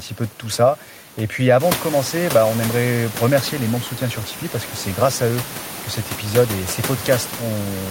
petit peu de tout ça. Et puis, avant de commencer, bah, on aimerait remercier les membres soutien sur Tipeee parce que c'est grâce à eux que cet épisode et ces podcasts ont,